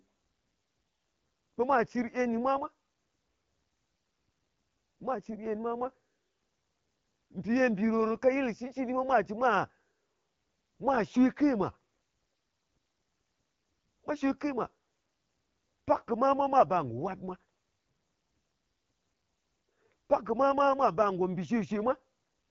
ɓe mwa cir en kɨ mwa mwa. Mwa cir en kɨ mwa mwa. Mpì ye mbì ròròt ka yɨl shɨ cɨncɨni mwa mwā jɨ mwa shwe ke mwà. Mwa shwe ke mwa. Pak kɨ mwa mwā mwa ba ngò wat mwa. Pak kɨ mwa mwa mwā ba ngò mbì shwè-shwe mwa.